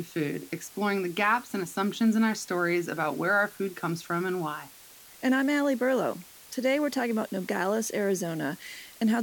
Food, exploring the gaps and assumptions in our stories about where our food comes from and why. And I'm Allie Burlow. Today we're talking about Nogales, Arizona, and how